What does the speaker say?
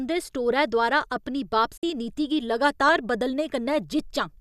तुं'दे स्टोरै द्वारा अपनी बापसी नीति गी लगातार बदलने कन्नै जिच्च आं।